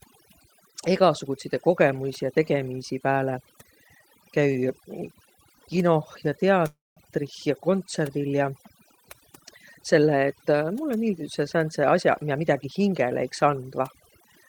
egäsugutsidõ kogõmuisi ja tegemiisi pääle. Käü kinoh ja tiatrih ja kontsõrdil ja. Selle et mullõ miildüseq sääntseq as'aq, miä midägi hingele iks andvaq.